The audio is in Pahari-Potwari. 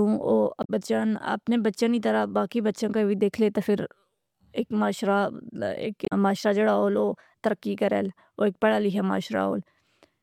او بچیاں اپنے نی طرح باقی بچیاں کا وی دیکھ لے تہ فر ایک معاشرہ جڑا او ترقی کریل او ایک پڑھا لکھا معاشرہ ہول۔